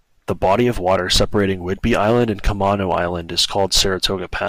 The body of water separating Whidbey Island and Camano Island is called Saratoga